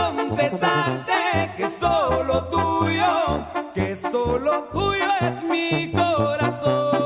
confesarte que solo tuyo que solo tuyo es mi corazón.